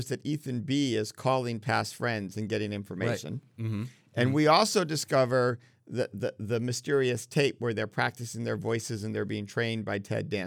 that Ethan B is calling past friends and getting information. Right. Mm-hmm. And mm-hmm. we also discover the, the, the, mysterious tape where they're practicing their voices and they're being trained by Ted